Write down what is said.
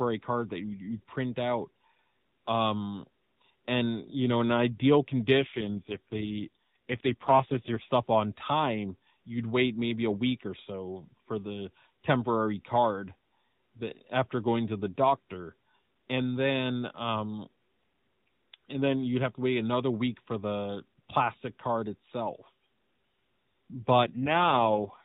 card that you would print out um and you know in ideal conditions if they if they process your stuff on time, you'd wait maybe a week or so for the temporary card that after going to the doctor. And then um and then you'd have to wait another week for the plastic card itself. But now